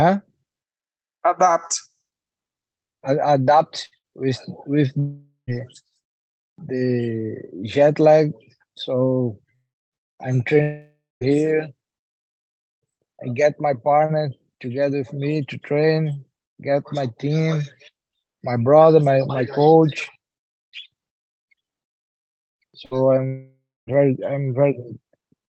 huh? Adapt. adapt with with the the jet lag. So I'm trained here I get my partner together with me to train, get my team, my brother, my, my coach. So I'm very I'm very